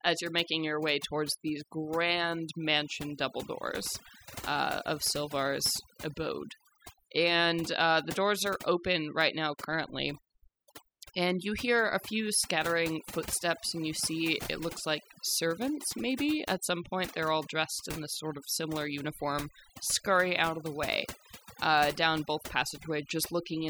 as you're making your way towards these grand mansion double doors uh, of Silvar's abode and uh, the doors are open right now, currently. And you hear a few scattering footsteps, and you see it looks like servants, maybe. At some point, they're all dressed in this sort of similar uniform, scurry out of the way, uh, down both passageways, just looking